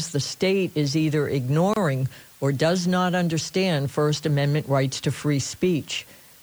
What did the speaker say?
the state is either ignoring or does not understand First Amendment rights to free speech.